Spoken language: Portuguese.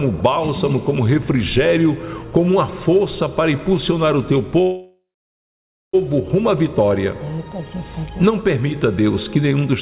bálsamo, como refrigério, como uma força para impulsionar o teu povo rumo à vitória. É, Não permita, Deus, que nenhum dos